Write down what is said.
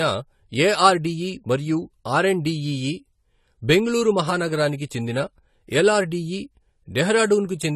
ARDE మరియు R and DE E, Bengaluru మహానగరానికి చెందిన ఎల్ఆర్డీఈ, డెహ్రాడూన్కు